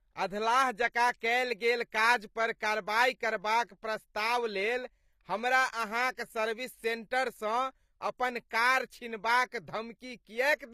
अधलाह जकाँ कएल गेल काज पर कार्रवाई करबाक प्रस्तावक लेल हमरा अहाँक सर्विस सेंटरसँ अपन कार छीनबाक धमकी कियैक